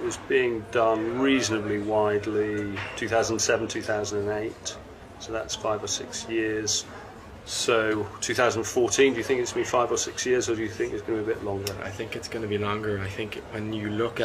was being done reasonably widely 2007 2008 so that's five or six years so 2014 do you think it's going to be five or six years or do you think it's going to be a bit longer i think it's going to be longer i think when you look